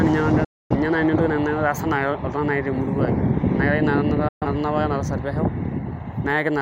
ninye naai nanu entoki naitaasa oltung'ani naai temurua ang' ina kerai naa natanapaka ina tasat pesho nayaki naa